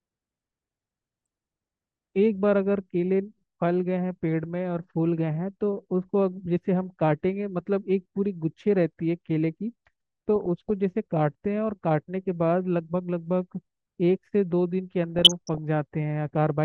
एक बार अगर केले फल गए हैं पेड़ में और फूल गए हैं तो उसको अग- जैसे हम काटेंगे मतलब एक पूरी गुच्छे रहती है केले की तो उसको जैसे काटते हैं और काटने के बाद लगभग लगभग एक से दो दिन के अंदर वो पक जाते हैं कार्बाइड